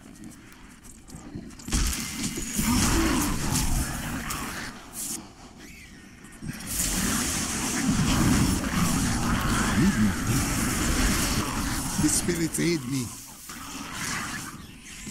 The spirits aid me.